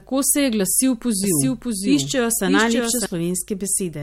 Tako se je glasil poziv: 'Iščejo se najlepše slovenske besede.